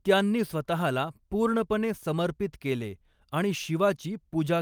त्यांनी स्वतःला पूर्णपणे समर्पित केले आणि शिवाची पूजा